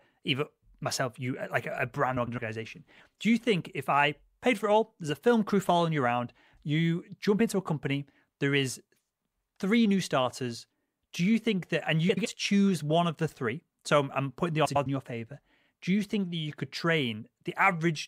either myself, you, uh, like a, a brand and organization. Do you think if I paid for it all, there's a film crew following you around, you jump into a company, there is three new starters. Do you think that, and you get to choose one of the three? So I'm, I'm putting the odds in your favor. Do you think that you could train the average